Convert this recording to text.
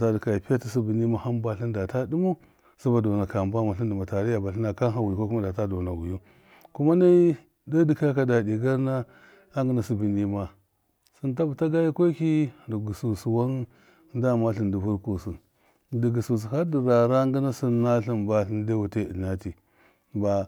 mɨna hamba tlɨn data dɨmau sɨba dɔnaka hamba aghamatlɨn dɨma tare a batlɨma kanha wikɔ kuma data dɔna wiyu kuma nai de dikaya ka dadɨ gama a ngina sɨbɨ nima sɨmta bɨya ga yikɔki dɨgɨsɨ wan dɔma tlɨndɨ vɨrkusɨ dɨ gisɨ hardɨ rara ngɨna sɨn natlɨn batlɨn de wulai ɨna tii ba